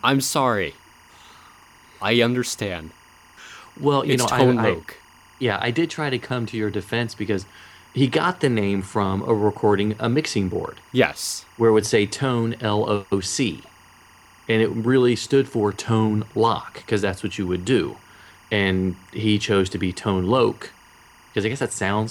I'm sorry. I understand. Well, you it's know, Tone I, I, yeah, I did try to come to your defense because he got the name from a recording, a mixing board. Yes. Where it would say Tone L O C. And it really stood for Tone Lock because that's what you would do. And he chose to be Tone Loke because I guess that sounds.